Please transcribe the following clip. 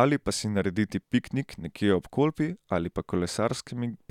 Ali pa si narediti piknik nekje ob Kolpi ali pa kolesarskimi